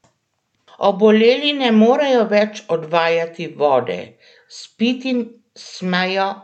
Oboleli ne morejo več odvajati vode, spiti smejo